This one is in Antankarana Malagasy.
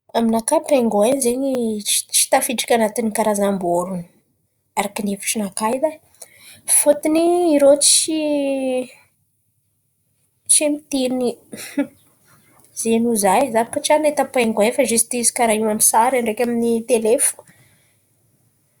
Aminaka ny paingoin zen̈y tsy tafiditry an̈atin̈y karazam-borona arakin'n̈y hevitrinaka fôton̈y irô tsy mitilin̈y zen̈y hoy zah. Zah tsy ary nahita paingoin ziste amy ny sary ndraiky amy ny tele fo